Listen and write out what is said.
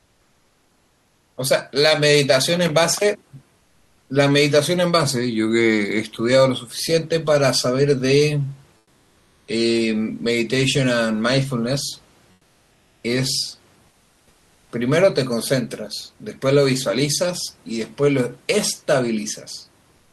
O sea, la meditación en base, la meditación en base, yo que he estudiado lo suficiente para saber de eh, meditation and mindfulness, es primero te concentras, después lo visualizas y después lo estabilizas.